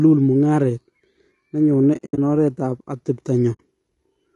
mungareet nenyone en oreet ap ateptonyon